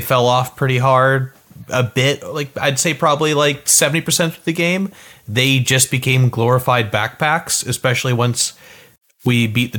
fell off pretty hard a bit. Like I'd say probably like seventy percent of the game, they just became glorified backpacks, especially once we beat the